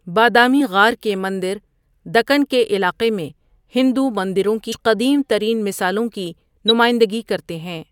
بادامی غار کے مندر دکن کے علاقے میں ہندو مندروں کی قدیم ترین مثالوں کی نمائندگی کرتے ہیں۔